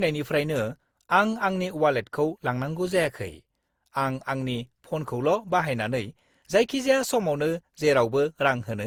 फैनायनिफ्रायनो आं आंनि वालेटखौ लांनांगौ जायाखै। आं आंनि फ'नखौल' बाहायनानै जायखिजाया समावनो जेरावबो रां होनो